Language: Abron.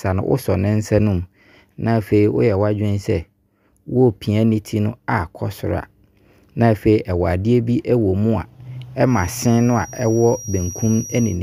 no, wo sɔ ne nsa no mu na afei wo yɛ w'adwene sɛ wɔpia ne ti no akɔ soro a, na afei ɛwɔ adeɛ bi ɛwɔ mu a ɛma see no a ɛwɔ benkum ɛne